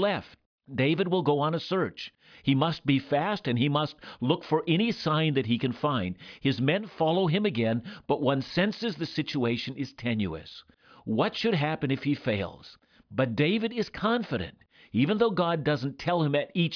left. David will go on a search. He must be fast and he must look for any sign that he can find. His men follow him again, but one senses the situation is tenuous. What should happen if he fails? But David is confident. Even though God doesn't tell him at each